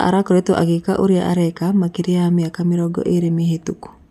akoretwo agĩka ũria areka makĩria ya mĩaka mĩrongo ĩrĩ mĩhetũku"